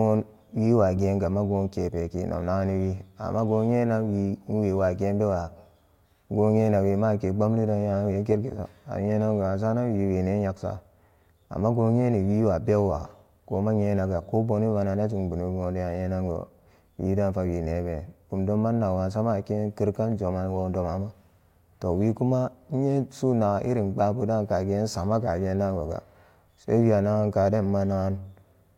wi wageenga nau nom nagani wi amma goon nyenan wi nwe wa geenbe ga go nyena we ma ake pbomlidon nyaran kirki so an yenaga in masaranan wiwe ne nyaksa amma goon nyen wi wa bebwa ko bana na jum boona a nyenan go wi daan fa wi ne been bumdon ma nnag wasama aken kerkanan joman woon doma toh wi kum a nyen su nag irin pbabudaan kagen nsama kagen daan goga se wi anagan kaden nmanagan